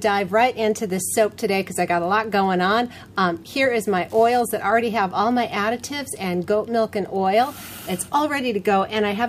dive right into this soap today because I got a lot going on. Um, here is my oils that already have all my additives and goat milk and oil. It's all ready to go and I have